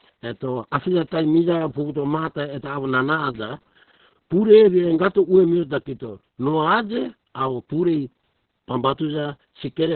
eto afije ta imija fuvuto mahata eto awuna na aja pere evi angato uwe meta kito noa aje awo puri pambatuza sikere